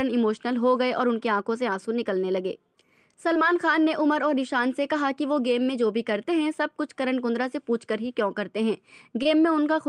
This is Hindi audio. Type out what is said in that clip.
इमोशनल हो गए और उनकी आंखों से आंसू निकलने लगे सलमान खान ने उमर और ईशान से कहा कि वो गेम में जो भी करते हैं सब कुछ करण कुंद्रा से पूछकर ही क्यों करते हैं गेम में उनका खुद